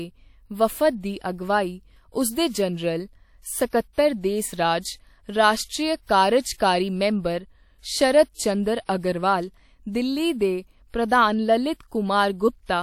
ਵਫ਼ਦ ਦੀ ਅਗਵਾਈ ਉਸਦੇ ਜਨਰਲ ਸਕੱਤਰ ਦੇਸ ਰਾਜ, ਰਾਸ਼ਟਰੀ ਕਾਰਜਕਾਰੀ ਮੈਂਬਰ ਸ਼ਰਤ ਚੰਦਰ ਅਗਰਵਾਲ, ਦਿੱਲੀ ਦੇ ਪ੍ਰਧਾਨ ਲਲਿਤ ਕੁਮਾਰ ਗੁਪਤਾ